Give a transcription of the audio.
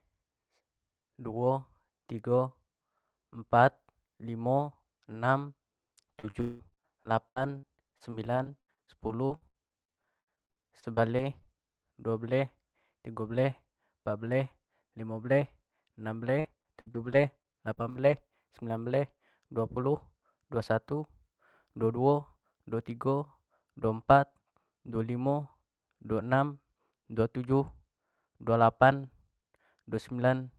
duo, tigo, empat, limo, enm, tujuh, lapan, sembilan, sepuluh, sebelas, duo belas, tigo belas, empat belas, limo belas, enam belas, tujuh belas, lapan belas, sembilan belas, duo puluh, duo satu, dudo duo, duo tigo, duo emapt, duo limo, duo enam, duo tujuh, duo lapan, duo sembilan,